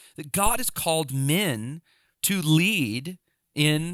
that God has called men to lead in